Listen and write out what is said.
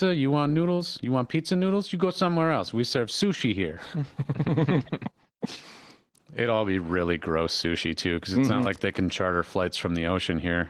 You want noodles? You want pizza noodles? You go somewhere else. We serve sushi here. It'd all be really gross sushi, too, because it's mm-hmm. not like they can charter flights from the ocean here.